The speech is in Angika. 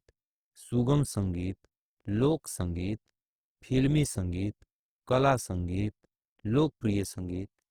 सुगम संगीत, लोक संगीत, फिल्मी संगीत, कला संगीत, लोकप्रिय संगीत,